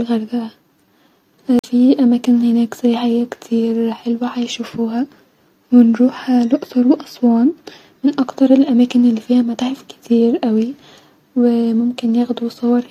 الغردقه في اماكن هناك سياحيه كتير حلوه هيشفوها-ونروح لقصر واسوان-من اكتر الاماكن الي فيها متاحف كتير اوي-وممكن ياخدو صور